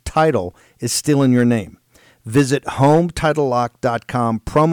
title is still in your name. Visit hometitlelock.com, promo